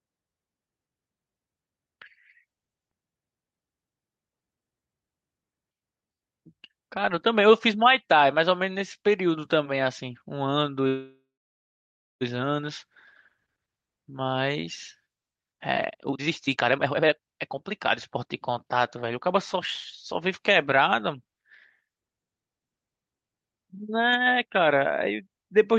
Cara, eu também. Eu fiz Muay Thai, mais ou menos nesse período também, assim. Um ano, dois anos. Mas. É, eu desisti, cara. É, é, é, é complicado esporte de contato, velho. O cara só, só vive quebrado. Né, cara? Aí depois